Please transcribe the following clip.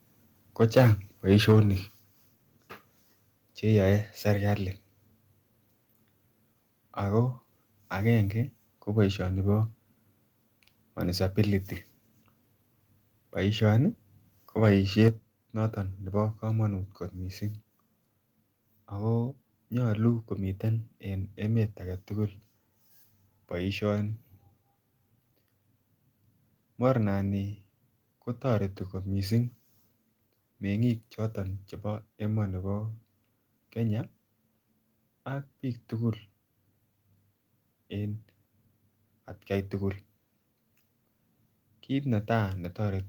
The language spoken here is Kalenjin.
ko chang boisionik che yoe serkali ako angenge ko boisioni bo Municipality boisioni ko boishet noton nebo komonut kot missing ako nyoluu komiten en emet agetugul boisioni. Mornani kotoreti kot missing mengik choton chebo emonibo Kenya ak biik tugul en atkai tugul. Kit netaa netoreti